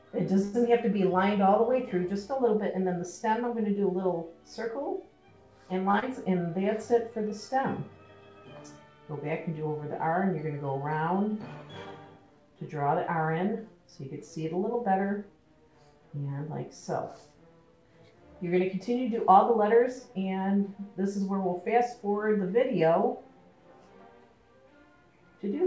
It doesn't have to be lined all the way through, just a little bit. And then the stem, I'm going to do a little circle and lines, and that's it for the stem. Go back and do over the R, and you're going to go around to draw the R in so you can see it a little better, and like so. You're going to continue to do all the letters, and this is where we'll fast forward the video to do